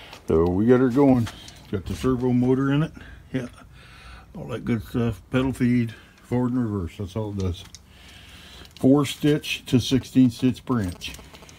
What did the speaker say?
So we got her going. got the servo motor in it. Yeah. All that good stuff. Pedal feed, forward and reverse. That's all it does. 4 stitch to 16 stitch branch